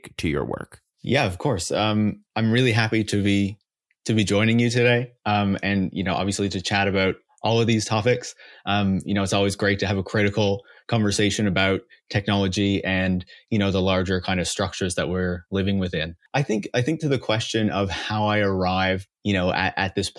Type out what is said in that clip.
to your work. Yeah, of course. Um, I'm really happy to be to be joining you today, um, and you know, obviously to chat about all of these topics. Um, you know, it's always great to have a critical conversation about technology and you know the larger kind of structures that we're living within i think i think to the question of how i arrive you know at, at this